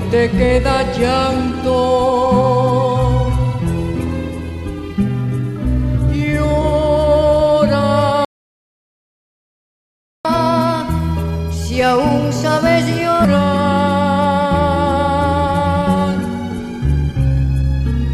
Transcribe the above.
te queda llanto.